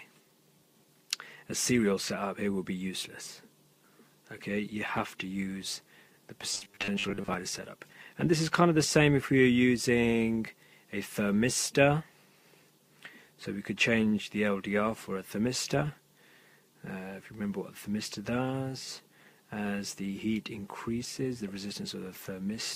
a serial setup here will be useless. Okay, you have to use the potential divider setup. And this is kind of the same if we were using a thermistor. So we could change the LDR for a thermistor. Uh, if you remember what thermistor does, as the heat increases, the resistance of the thermistor